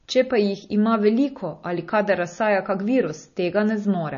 Če pa jih ima veliko ali kadar razsaja kak virus, tega ne zmore.